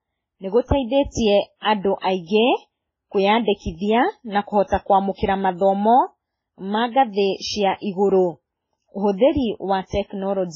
nĩ gũteithĩtie andũ aingĩ kwĩyandĩkithia na kũhota kũamũkĩra mathomo ma ngathĩ cia igũrũ. Ũhũthĩri wa tekinoronjĩ,